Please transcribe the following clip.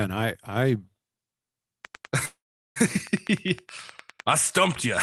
I I I stumped you.